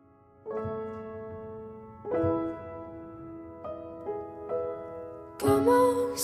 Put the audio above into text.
My mom's